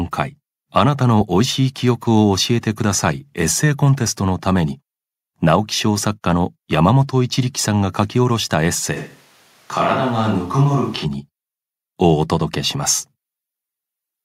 回、あなたの美味しい記憶を教えてくださいエッセイコンテストのために、直木賞作家の山本一力さんが書き下ろしたエッセイ、体がぬくもる気にをお届けします。